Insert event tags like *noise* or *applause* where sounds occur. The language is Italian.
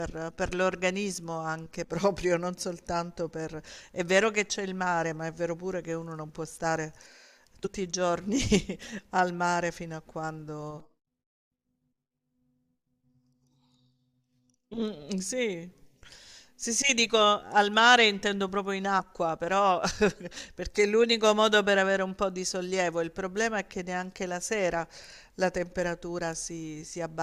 per- per l'organismo anche *laughs* proprio, non soltanto per... È vero che c'è il mare, ma è vero pure che uno non può stare tutti i giorni *laughs* al mare fino a quando Mh, sì. Sì, sì, dico al mare intendo proprio in acqua, però *laughs* perché è l'unico modo per avere un po' di sollievo. Il problema è che neanche la sera la temperatura si si